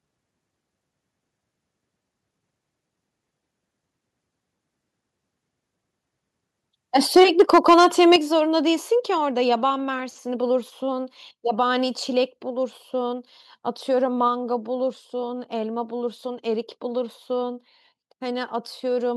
E, Sürekli kokonat yemek zorunda değilsin ki orada yaban mersini bulursun, yabani çilek bulursun, atıyorum manga bulursun, elma bulursun, erik bulursun. Hani atıyorum